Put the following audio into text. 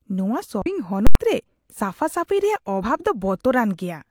ᱱᱚᱶᱟ ᱥᱚᱯᱤᱝ ᱦᱚᱱᱚᱛ ᱨᱮ ᱥᱟᱯᱷᱟ ᱥᱟᱯᱷᱤᱭ ᱨᱮᱭᱟᱜ ᱚᱵᱷᱟᱵ ᱫᱚ ᱵᱚᱛᱚᱨᱟᱱ ᱜᱮᱭᱟ ᱾